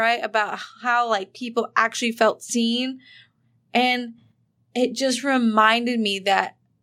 right? About how like people actually felt seen. And it just reminded me that,